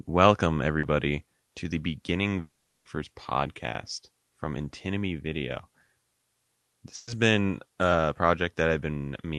Welcome, everybody, to the Beginning Videographers podcast from Antinomy Video. This has been a project that I've been